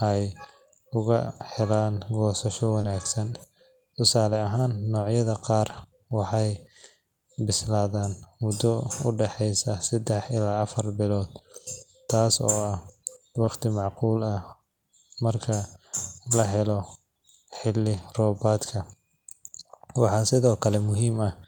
ay uga helaan goosasho wanaagsan. Tusaale ahaan, noocyada qaar waxay bislaadaan muddo u dhexeysa saddex iyo afar bilood, taasoo ah waqti macquul ah marka la eego xilli roobaadka. Waxaa sidoo kale muhiim ah